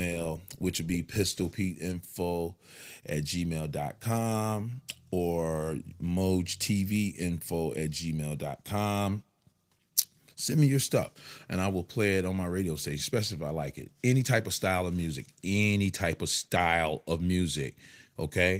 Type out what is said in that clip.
email, which would be pistolpeteinfo at gmail.com or mojtvinfo at gmail.com Send me your stuff and I will play it on my radio station, especially if I like it. Any type of style of music, any type of style of music. Okay.